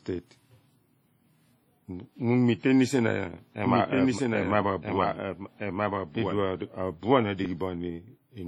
state miu mete eni sion ema pho abuan idiphe abuan odi ghi booni